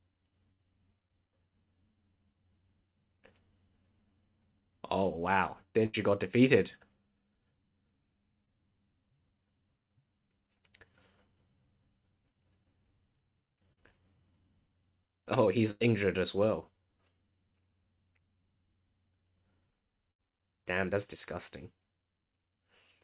Oh wow, then she got defeated. Oh, he's injured as well. Damn, that's disgusting.